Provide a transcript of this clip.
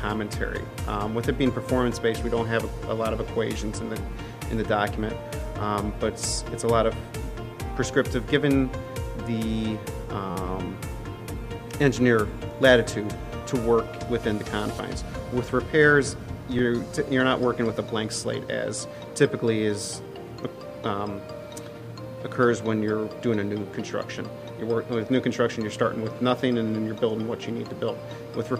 commentary. Um, with it being performance-based, we don't have a, a, lot of equations in the in the document, um, but it's, it's, a lot of prescriptive. Given the um, engineer latitude to work within the confines. With repairs, you're you're not working with a blank slate as typically is um, occurs when you're doing a new construction. You're working with new construction, you're starting with nothing and then you're building what you need to build. With